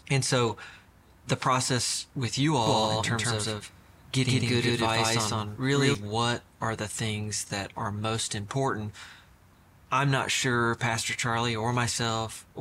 and so the process with you all in terms of getting good advice on really what are the things that are most important. I'm not sure Pastor Charlie or myself